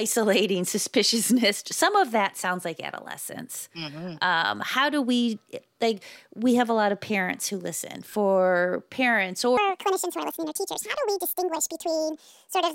isolating suspiciousness some of that sounds like adolescence mm-hmm. um, how do we like we have a lot of parents who listen for parents or clinicians who are listening or teachers how do we distinguish between sort of